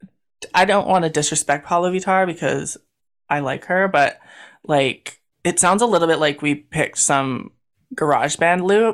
I don't want to disrespect Pabllo Vittar because I like her, but like it sounds a little bit like we picked some garage band loops